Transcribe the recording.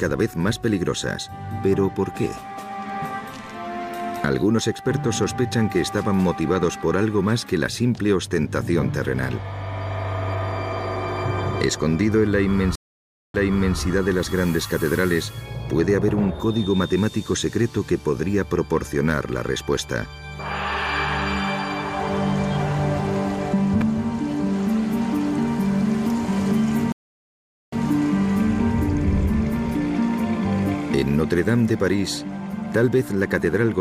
cada vez más peligrosas. ¿Pero por qué? Algunos expertos sospechan que estaban motivados por algo más que la simple ostentación terrenal. Escondido en la inmensidad de las grandes catedrales, puede haber un código matemático secreto que podría proporcionar la respuesta. En Notre Dame de París, tal vez la catedral